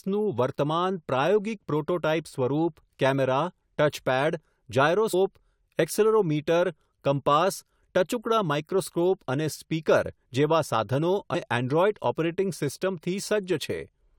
ગ્લાસનું વર્તમાન, પ્રાયોગિક પ્રોટોટાઇપ સ્વરૂપ camera, touch pad, gyroscope accelerometer, compass, ટચુકડાં માઈક્રોસ્કોપ અને સ્પીકર, જેવાં સાધનો અને એન્ડ્રોઇડ ઓપરેટીંગસિસ્ટમથી સજજ છે.